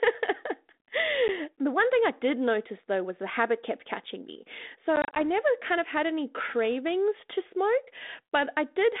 The one thing I did notice though was the habit kept catching me. So I never kind of had any cravings to smoke, but I did